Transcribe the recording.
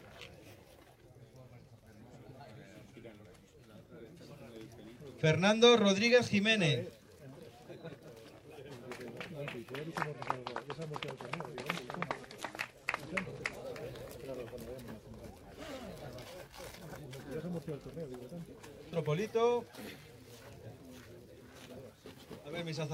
Fernando Rodríguez Jiménez. ya se el torneo, digo tanto. Otro polito. A ver mis